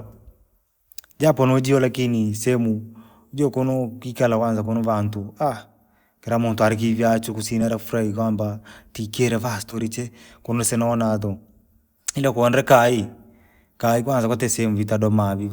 japo nojiyo lakini sehemu, juu kunu kulikaa kwanza kunuvantu, kila muntu ari kivyachwe kusina kufrahi kwamba, tikkiri vaastorii chee, kumusinanaa tuku, ila kondraa kayi, kay kwanza koti sehemu jitadoma vii